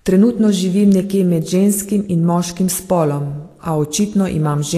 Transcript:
Trenutno živim nekje med ženskim in moškim spolom, a očitno imam